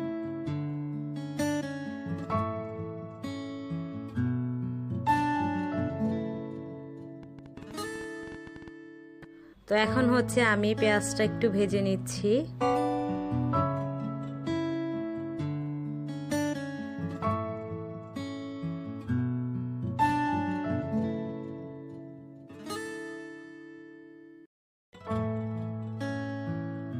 তো এখন হচ্ছে আমি পেঁয়াজটা একটু ভেজে নিচ্ছি